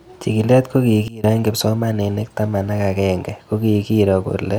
Chikilet ko kikiro eng' kipsomanik taman ak ag'eng'e ko kikiro kole